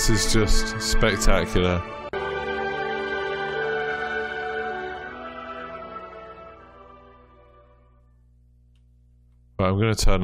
This is just spectacular. Right, I'm going to turn